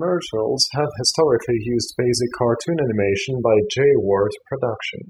commercials have historically used basic cartoon animation by Jay Ward Productions.